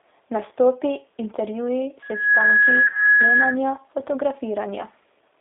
Nastopi, intervjuji, sestanki, snemanja, fotografiranja.